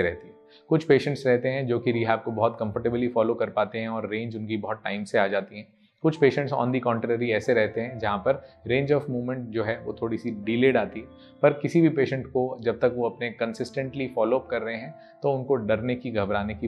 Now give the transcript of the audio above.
रहती है कुछ पेशेंट्स रहते हैं जो कि रिहाब को बहुत कंफर्टेबली फॉलो कर पाते हैं और रेंज उनकी बहुत टाइम से आ जाती है कुछ पेशेंट्स ऑन दी कॉन्ट्ररी ऐसे रहते हैं जहाँ पर रेंज ऑफ मूवमेंट जो है वो थोड़ी सी डिलेड आती है पर किसी भी पेशेंट को जब तक वो अपने कंसिस्टेंटली फॉलोअप कर रहे हैं तो उनको डरने की घबराने की